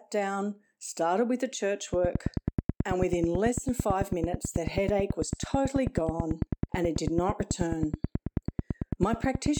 down, started with the church work, and within less than five minutes, that headache was totally gone and it did not return. My practitioner